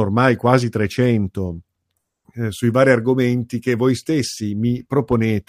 ormai quasi 300 eh, sui vari argomenti che voi stessi mi proponete